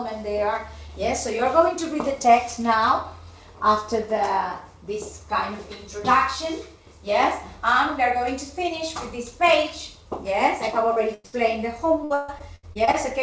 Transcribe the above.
moment there. Yes, so you're going to read the text now after the this kind of introduction. Yes, and we are going to finish with this page. Yes, I have already explained the homework. Yes, okay,